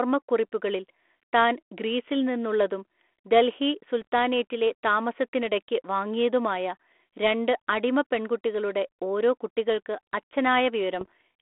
ഓർമ്മക്കുറിപ്പുകളിൽ താന്‍ ഗ്രീസില്‍ നിന്നുള്ളതും ദല്‍ഹി സുല്‍ത്താനേറ്റിലെ താമസത്തിനിടയ്ക്ക് വാങ്ങിയതുമായ രണ്ട് അടിമപെണ്‍കുട്ടികളുടെ ഓരോ കുട്ടികള്‍ക്ക് അച്ഛനായ വിവരം